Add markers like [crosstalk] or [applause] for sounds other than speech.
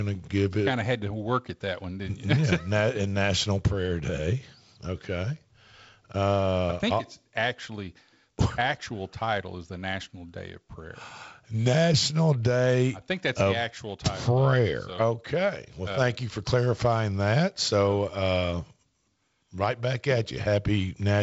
going to give it. Kind of had to work at that one, didn't you? yeah, [laughs] na- and National Prayer Day. Okay. Uh, I think uh, it's actually the actual title is the National Day of Prayer. National Day. I think that's the actual title. Prayer. So, okay. Well, uh, thank you for clarifying that. So, uh, right back at you. Happy National